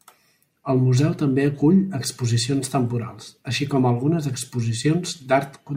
El museu també acull exposicions temporals, així com algunes exposicions d'art